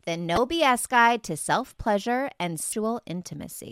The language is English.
the no BS guide to self pleasure and sexual intimacy.